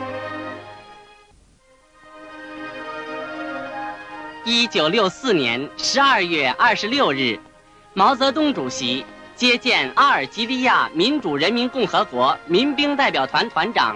一九六四年十二月二十六日，毛泽东主席接见阿尔及利亚民主人民共和国民兵代表团团长